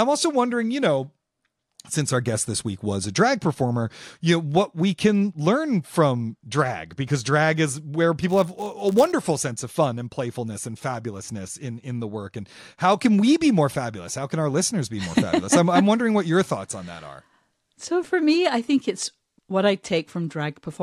I'm also wondering, you know, since our guest this week was a drag performer, you know, what we can learn from drag because drag is where people have a wonderful sense of fun and playfulness and fabulousness in in the work. And how can we be more fabulous? How can our listeners be more fabulous? I'm, I'm wondering what your thoughts on that are. So for me, I think it's what I take from drag